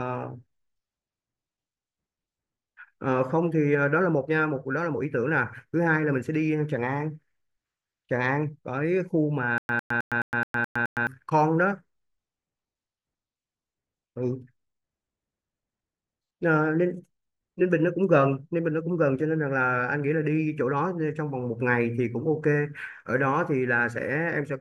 Ờ, ờ, không thì ờ, đó là một nha một đó là một ý tưởng nè thứ hai là mình sẽ đi Tràng An Tràng An ở cái khu mà con đó ừ. Ờ, Ninh, Ninh Bình nó cũng gần Ninh Bình nó cũng gần cho nên rằng là anh nghĩ là đi chỗ đó ờ, trong vòng một ngày thì cũng ok ở đó thì là sẽ em sẽ